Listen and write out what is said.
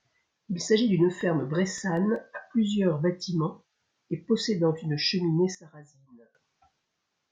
Il s'agit d'une ferme bressane à plusieurs bâtiments et possédant une cheminée sarrasine.